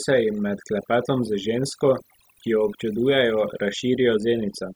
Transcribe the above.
se jim med klepetom z žensko, ki jo občudujejo, razširijo zenice.